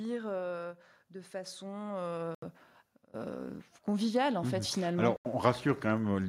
euh, de façon conviviale, en fait mhm. finalement. Alors on rassure quand même